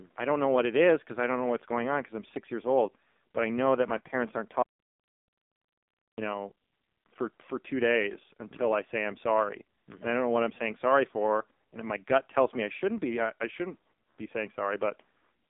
i don't know what it is because i don't know what's going on because i'm six years old but i know that my parents aren't talking know for for two days until mm-hmm. i say i'm sorry mm-hmm. and i mm-hmm. don't know what i'm saying sorry for and my gut tells me i shouldn't be i, I shouldn't be saying sorry but